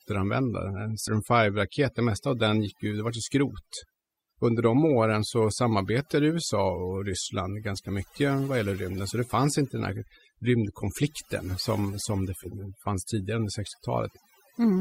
återanvända. Saturn 5 raket det mesta av den gick ju, det var ju skrot under de åren så samarbetade USA och Ryssland ganska mycket vad gäller rymden. Så det fanns inte den här rymdkonflikten som, som det fanns tidigare under 60-talet. Mm.